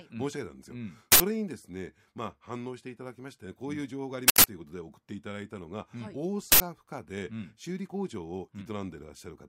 で申し上げたんですよ、はいうん、それにですねまあ反応していただきまして、ね、こういう情報がありますということで送っていただいたのが、うん、大阪府下で修理工場を営んでいらっしゃる方